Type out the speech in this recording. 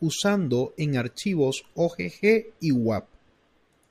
usando en archivos ogg y wav.